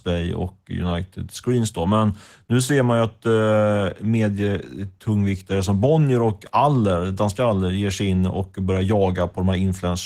Spey och United Screens. Då. Men nu ser man ju att eh, medietungviktare som Bonnier och Aller, danska Aller, ger sig in och börjar jaga på de här influencerna